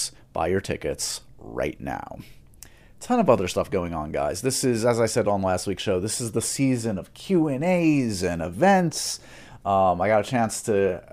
Buy your tickets right now. Ton of other stuff going on, guys. This is, as I said on last week's show, this is the season of Q and A's and events. Um, I got a chance to